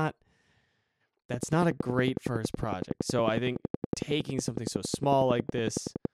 that's not a great first project so i think taking something so small like this